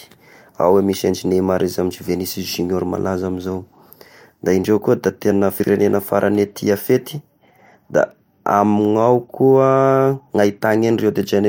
ao i misy andry Neymar izy amy ny ndry Vinicus Junior malaza amy izao, da indreo ko da tegna firegnena faragny tia fety ,da amigny ao koa ny ahitany Rio de Janiero